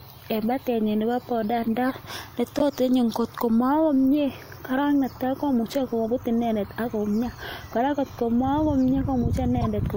en batenyin Nebo bodaa netot anyun kotkomawa komie koron netai komuche kobut inendet akoumian